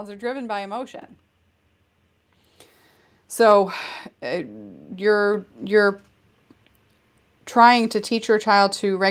are driven by emotion. So, uh, you're you're trying to teach your child to